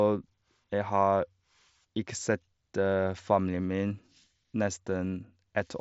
jeg har ikke sett familien min nesten ett